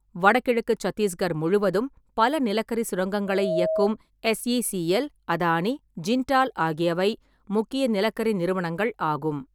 வடகிழக்கு சத்தீஸ்கர் முழுவதும் பல நிலக்கரி சுரங்கங்களை இயக்கும் எஸ்இசிஎல், அதானி, ஜிண்டால் ஆகியவை முக்கிய நிலக்கரி நிறுவனங்கள் ஆகும்.